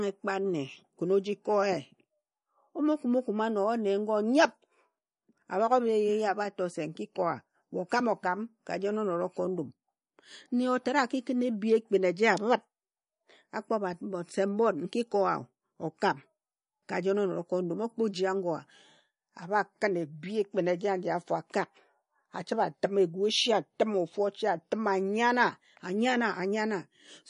kpa nne ken oji kor ye, omo kumi-okumi anor oyin nne ñgo onyip abak obe aba toa se nki kor a, weh okam-okam ka jen, onõda okor ndum. Ñyo tad aki kor ebhi ekpin eje abid, akpo bã se mbõd nki kor a oh, okam, ka jen onõda okor ndum, okpo ji ãgor a aba kun ebhi ekpin eje aji afor akak, achibe atima, egu eshi atima ofu oche, atima anyanã, anyanã, anyanã.